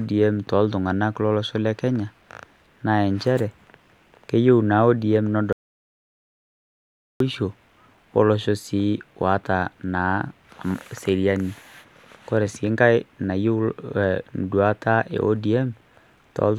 ODM toltunganak teleosho lekenya naa enchere keyeu naa ODM nedol naboisho olosho sii otaa naa seriani kore si nkae nayeu nduata ODM